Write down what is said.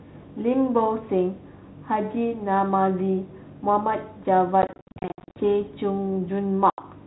Lim Bo Seng Haji Namazie Mohd Javad and Chay Jung Jun Mark